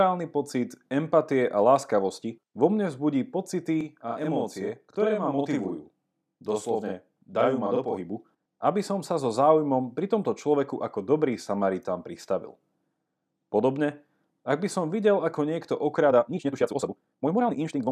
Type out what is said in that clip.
morálny pocit empatie a láskavosti vo mne vzbudí pocity a emócie, ktoré ma motivujú. Doslovne dajú ma do pohybu, aby som sa so záujmom pri tomto človeku ako dobrý Samaritán pristavil. Podobne, ak by som videl, ako niekto okráda nič netušiacu osobu, môj morálny inštinkt vo